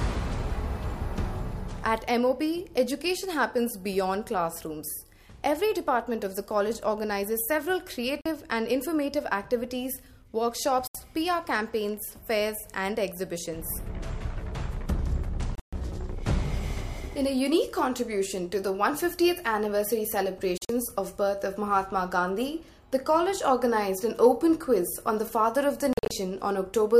At MOP, education happens beyond classrooms. Every department of the college organizes several creative and informative activities, workshops, PR campaigns, fairs, and exhibitions. In a unique contribution to the 150th anniversary celebrations of birth of Mahatma Gandhi, the college organized an open quiz on the father of the nation on October